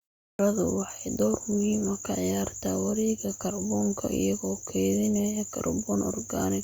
Carradu waxay door muhiim ah ka ciyaartaa wareegga kaarboonka iyagoo kaydinaya kaarboon organic.